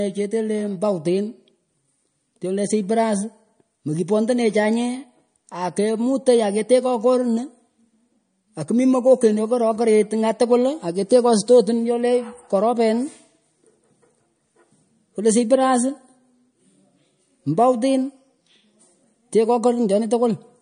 cheteh leh mbawtin tyonleh sypruss mekipondanechanyeh akemutag aketekoh stotin choleh korupen klah syprass mbawtin tekoh korin chonih tkwul